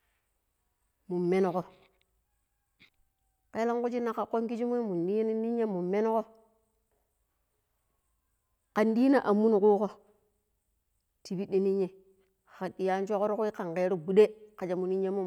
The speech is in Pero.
mun mengo keelanku shin kakon kishimoi mu ɗina nin ninya mun menigo kan ɗina an muno kugo ti peɗi ninye kaar ɗiya an shokro kwi kan kero guɗai kasha mu ninyamo